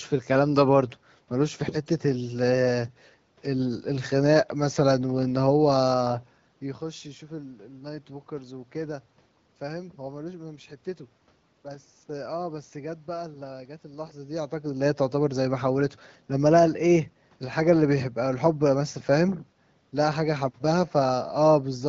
في الكلام ده برضه ملوش في حته ال- الخناق مثلا وان هو يخش يشوف ال- النايت ووكرز وكده فاهم هو ملوش مش حتته بس اه بس جت بقى ال- جت اللحظة دي اعتقد اللي هي تعتبر زي ما حولته لما لقى الايه الحاجة اللي بيحبها الحب بس فاهم لقى حاجة حبها فا اه بالظبط